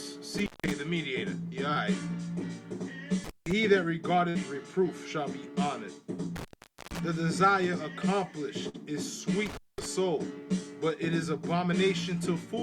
CJ the mediator. Yeah, alright. he that regardeth reproof shall be honored. The desire accomplished is sweet soul, but it is abomination to